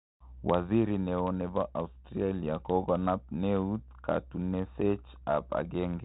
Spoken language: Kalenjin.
Waziri neo nepo Australia kokonap neut katunisech ap agenge